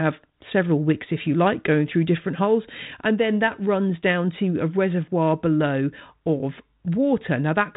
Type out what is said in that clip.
have several wicks if you like going through different holes, and then that runs down to a reservoir below of water. Now, that